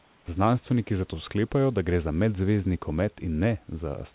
Znanstveniki zato sklepajo, da gre za medzvezdni komet, in ne za